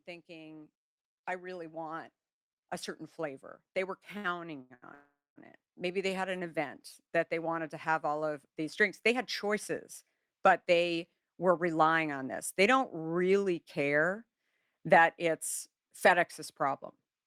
thinking, I really want a certain flavor. They were counting on it. Maybe they had an event that they wanted to have all of these drinks. They had choices, but they were relying on this. They don't really care that it's FedEx's problem,